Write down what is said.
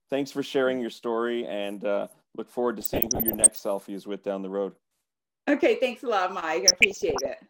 thanks for sharing your story and uh, look forward to seeing who your next selfie is with down the road. Okay, thanks a lot, Mike. I appreciate it.